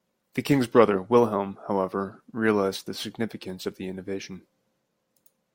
The king's brother Wilhelm, however, realized the significance of the innovation.